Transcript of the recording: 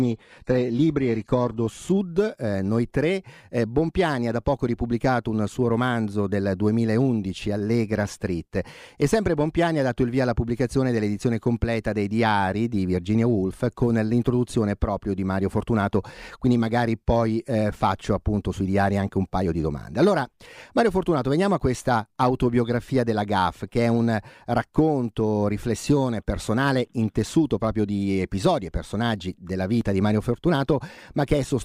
tre libri ricordo Sud, eh, Noi Tre, eh, Bompiani ha da poco ripubblicato un suo romanzo del 2011, Allegra Street, e sempre Bompiani ha dato il via alla pubblicazione dell'edizione completa dei diari di Virginia Woolf con l'introduzione proprio di Mario Fortunato, quindi magari poi eh, faccio appunto sui diari anche un paio di domande. Allora, Mario Fortunato, veniamo a questa autobiografia della GAF, che è un racconto, riflessione personale in tessuto proprio di episodi e personaggi della vita di Mario Fortunato, ma che è